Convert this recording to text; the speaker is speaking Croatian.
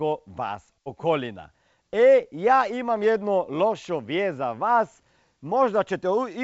vas, okolina. E, ja imam jedno lošu vijez za vas. Možda ćete